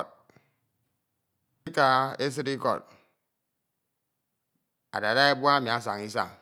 esid ikọd, adada ebua emi anaña isañ isañ.